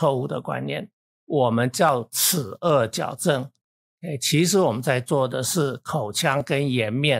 错误的观念。我们叫齿颚矫正，哎，其实我们在做的是口腔跟颜面